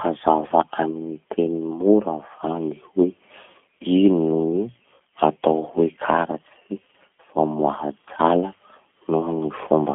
hazavà amin'ny teny mora va hoe ino gny atao hoe karatsy famoaha drala noho ny fomba